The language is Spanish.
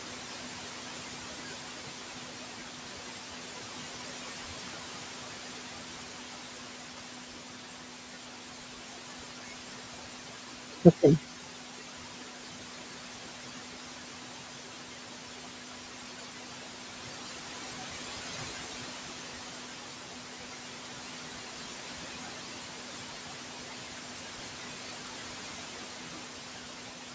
Ok.